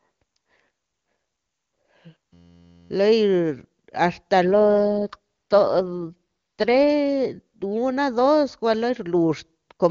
loi axta loi tod tres una dos lux